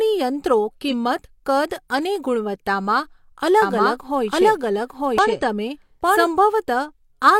યંત્રો કિંમત, કદ અને ગુણવત્તામાં અલગ અલગ હોય છે પણ તમે સંભવત આ